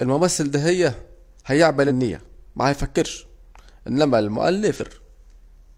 الممسل دهيه هيعمل منيه مهيفكرش، إنما المؤلف المدبر